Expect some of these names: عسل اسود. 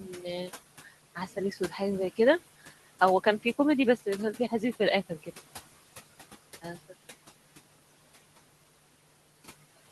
آه، عسل اسود حاجه زي كده هو كان في كوميدي بس كان في حزين في الاخر كده أنا مش فاكرة.